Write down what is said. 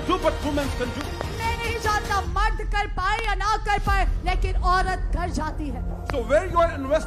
do but woman can do. नहीं जाता मर्द कर पाए या ना कर पाए लेकिन औरत घर जाती है सो वेर यू आर